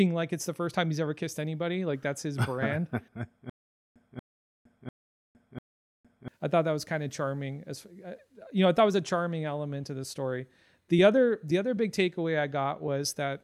like it's the first time he's ever kissed anybody. Like that's his brand. I thought that was kind of charming as uh, you know, I thought it was a charming element to the story. The other the other big takeaway I got was that